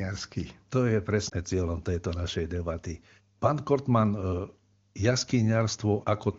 jaskyniarsky. To je presne cieľom tejto našej debaty. Pán Kortman, e, jaskyniarstvo ako